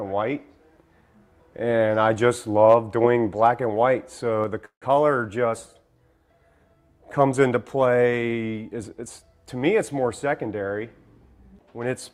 and white and I just love doing black and white. So the color just comes into play. it's to me, it's more secondary. When it's